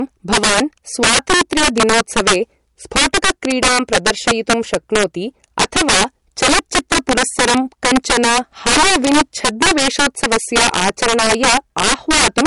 भवान् स्वातन्त्र्यदिनोत्सवे स्फोटकक्रीडां प्रदर्शयितुं शक्नोति अथ वा चलचित्रपुरस्सरं कञ्चन हालोवीन् छद्मवेषोत्सवस्य आचरणाय आह्वातुं